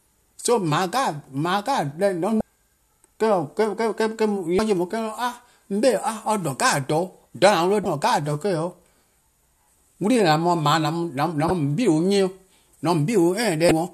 so :on 'ble deh jeh on 'ye no 'o. eh-: no :mor nyor 'ye on 'de or no 'ah,'on 'be :daa or :ne-a dha 'jeh 'o. Dha :an mu-a dih :wor 'dhu :dha 'jeh-' 'o. 'wli-eh :an mu 'ble-' :an :on 'bei' 'nyi-', :yee' :mor :on mo deh no